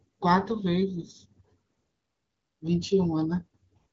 Quatro vezes. 21, né?